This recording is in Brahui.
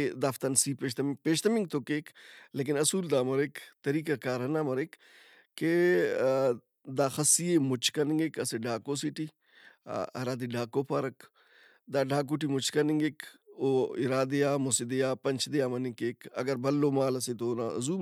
دافت ان سِی پیش تمک۔ پیش تمنگ تو کیک لیکن اصول دا مریک، طریقہ کارہنّا مریک کہ ا-ا- دا خسی ئے مُچ کننگ اسہ ڈھاکو سے ٹی ہرادے ڈھاکو پارک۔ دا ڈھاکو ٹی مچ کننگک۔ او اِرا دے آ مُسہ دے آ پنچ دے آ مننگ کیک۔ اگر بھلو مال ئسے تو اونا زٗو